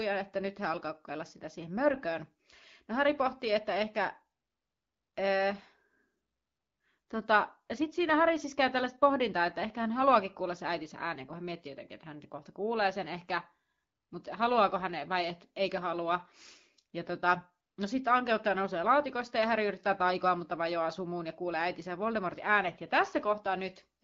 ja että nyt he alkaa kokeilla sitä siihen mörköön. No Harry pohtii, että ehkä... Öö, Tota, sitten siinä Harry siis käy tällaista pohdintaa, että ehkä hän haluakin kuulla se äitinsä äänen, kun hän miettii jotenkin, että hän kohta kuulee sen ehkä, mutta haluaako hän vai et, eikö halua. Ja tota, no sitten ankeuttaja nousee laatikosta ja Harry yrittää taikoa, mutta vajoaa sumuun ja kuulee äitinsä Voldemortin äänet. Ja tässä kohtaa nyt,